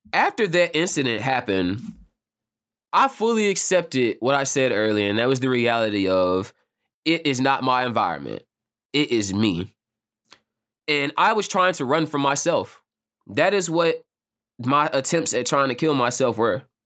After that incident happened, I fully accepted what I said earlier, and that was the reality of it is not my environment. It is me. And I was trying to run from myself. That is what my attempts at trying to kill myself were.